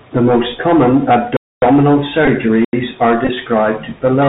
The most common abdominal surgeries are described below.